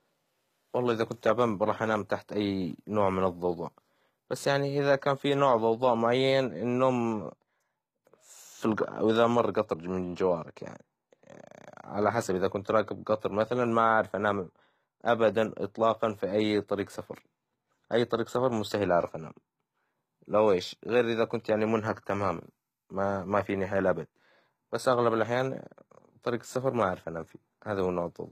والله إذا كنت تعبان بروح أنام تحت أي نوع من الظوظاء، بس يعني اذا كان في نوع ظوظاء معين النوم في الج- إذا مر قطر من جوارك يعني، على حسب إذا كنت راكب قطر مثلًا ما أعرف أنام أبدًا إطلاقًا في أي طريق سفر، أي طريق سفر مستحيل أعرف أنام، لويش، غير إذا كنت يعني منهك تمامًا، ما ما فيني حيل أبدًا بس أغلب الأحيان طريق السفر ما أعرف أنام فيه، هذا هو نوع الظوظاء.